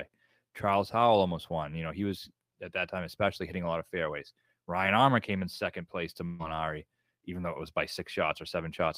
Charles Howell almost won. You know, he was at that time especially hitting a lot of fairways. Ryan Armour came in second place to Molinari, even though it was by six shots or seven shots.